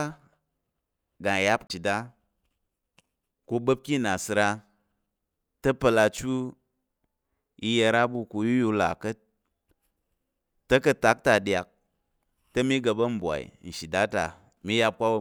uga yap nshida ka̱ bəp ká̱ inasira te pa̱l achu iyer a ɓu kang u iya u là ka̱t, te ka̱ atak nɗyak te mi ga̱ɓa̱n mbwai nshida mi yap ká̱ á ɓu